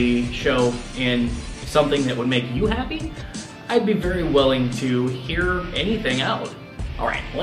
the show in something that would make you happy, I'd be very willing to hear anything out. Alright, well